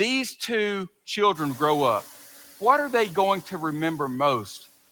these two children grow up, what are they going to remember most